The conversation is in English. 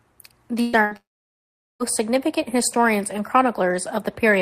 These are the most significant historians and chroniclers of the period.